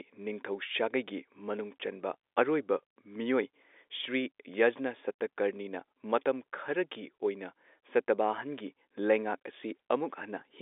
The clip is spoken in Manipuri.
ꯅꯤꯡꯊꯧ ꯁꯥꯒꯩꯒꯤ ꯃꯅꯨꯡ ꯆꯟꯕ ꯑꯔꯣꯏꯕ ꯃꯤꯑꯣꯏ ꯁ꯭ꯔꯤ ꯌꯖꯅꯥ ꯁꯇꯚꯍꯥꯅꯒꯤ ꯃꯇꯝ ꯈꯔꯒꯤ ꯑꯣꯏꯅ ꯁꯇꯕꯍꯥꯅꯒꯤ ꯂꯩꯉꯥꯛ ꯑꯁꯤ ꯑꯃꯨꯛ ꯍꯟꯅ